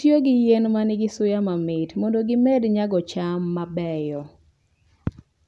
tiyo gi yien ma nigi suya mamit mondo gimed nyago cham mabeyo.